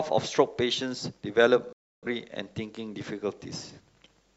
of stroke patients develop memory and thinking difficulties